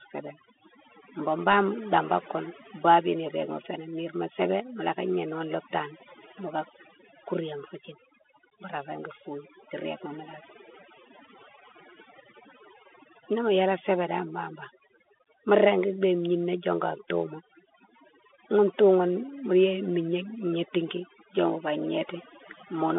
sébéni. Bon banne dambake koune babiyone régui ma fénan, nire ma sébé mola ka gnéno an lhopita né moka kouriyo fa kine boura régui foyine, iréguima mo lasi. Ni mo yélé sébé dane babane mo régui déye gninan diongou a touma, ghounne toughoune mo déye migna gnétiki diongou ka gnéti mo